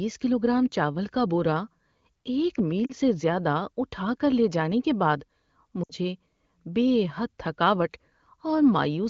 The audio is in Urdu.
بیس کلو گرام چاول کا بورا ایک میل سے زیادہ اٹھا کر لے جانے کے بعد مجھے بے حد تھکاوٹ اور مایوسی